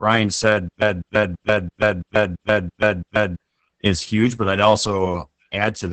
Ryne said, the is huge, but I'd also add to